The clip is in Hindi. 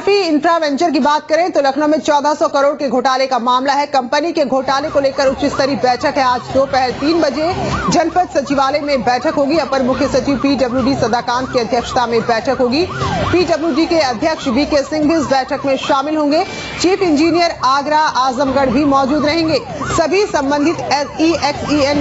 इंट्रावेंचर की बात करें तो लखनऊ में 1400 करोड़ के घोटाले का मामला है कंपनी के घोटाले को लेकर उच्च स्तरीय बैठक है आज दोपहर तीन बजे जनपद सचिवालय में बैठक होगी अपर मुख्य सचिव पीडब्ल्यूडी सदाकांत की अध्यक्षता में बैठक होगी पीडब्ल्यूडी के अध्यक्ष वी के सिंह भी इस बैठक में शामिल होंगे चीफ इंजीनियर आगरा आजमगढ़ भी मौजूद रहेंगे सभी संबंधित एसईएक्सईएन